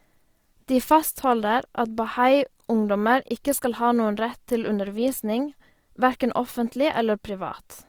De fastholder at bahai- ungdommer ikke skal ha noen rett til undervisning, hverken offentlig eller privat.